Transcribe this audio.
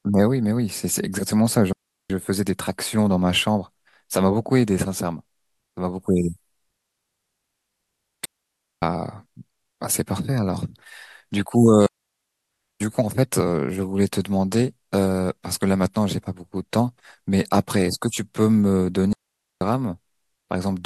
Mais oui mais oui c'est c'est exactement ça. Je je faisais des tractions dans ma chambre. Ça m'a beaucoup aidé sincèrement. Ça m'a beaucoup aidé. Bah, bah, c'est parfait alors. Du coup, euh, du coup, en fait, euh, je voulais te demander, euh, parce que là maintenant, j'ai pas beaucoup de temps, mais après, est-ce que tu peux me donner programme, par exemple